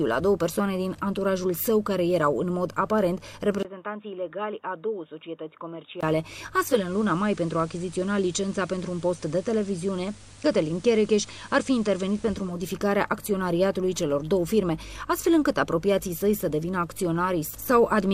a două persoane din anturajul său care erau, în mod aparent, reprezentanții legali a două societăți comerciale. Astfel, în luna mai, pentru a achiziționa licența pentru un post de televiziune, Cătălin Cherecheș ar fi intervenit pentru modificarea acționariatului celor două firme, astfel încât apropiații săi să devină acționarii sau